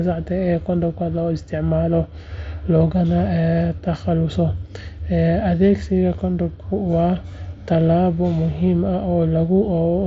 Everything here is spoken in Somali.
ee kondhomka loo isticmaalo, loogana takhaluso. Adeegsiga kondhomka waa talaabo muhiim ah oo lagu